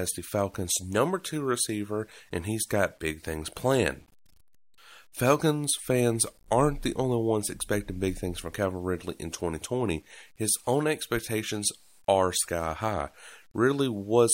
the Falcons' number two receiver, and he's got big things planned. Falcons fans aren't the only ones expecting big things from Calvin Ridley in 2020. His own expectations are sky high. Ridley was